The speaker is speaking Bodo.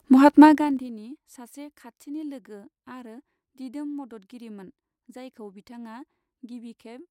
महात्मा गान्धीनि सासे खाथिनि लोगो आरो दिदोम मददगिरिमोन, जायखौ बिथाङा गिबिखेब